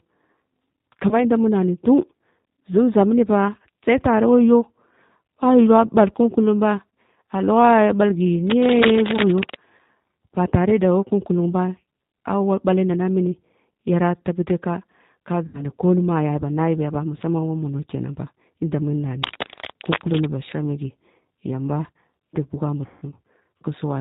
kaman yanda mun nani tun zunza mini fa sai tareh wah yo boh ayo balk un kullung ba na logoh balgi ni yen ya wogh y oba tare da who kun kullung ba, boh a wawo baleh nana mini yara tebeh te ka ka gani ko man ayaba nabiya musamman who muno kenan fa yanda mun nani, kun kullun ni bashangme gi yamba tigh bugo a murisum ku su wawu